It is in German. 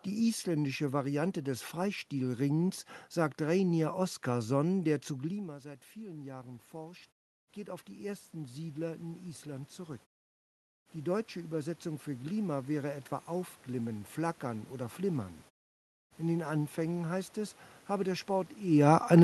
Die isländische Variante des Freistilringens, sagt Reinier Oskarsson, der zu Glima seit vielen Jahren forscht, geht auf die ersten Siedler in Island zurück. Die deutsche Übersetzung für Glima wäre etwa aufglimmen, flackern oder flimmern. In den Anfängen, heißt es, habe der Sport eher einen